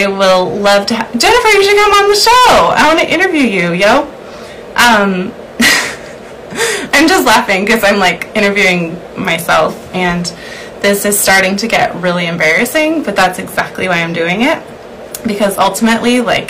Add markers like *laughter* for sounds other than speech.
will love to Jennifer, you should come on the show. I want to interview you, yo. Um, *laughs* I'm just laughing because I'm like interviewing myself and this is starting to get really embarrassing, but that's exactly why I'm doing it because ultimately, like,